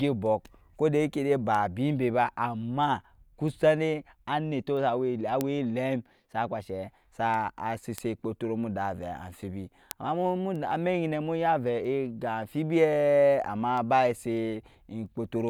gyu ubok kodayakɛ dɛ ba bimbɛ ba ama kusa dɛ anɛtɔɔ sa awɛi elem sa kpashɛ saa sssɛt kpɔtɔrɔɔ muda vɛi amfibi ama amɛnyi nɛ muya vɛi ga vɛi amfibia ama ba esɛt ekpɔtɔrɔɔ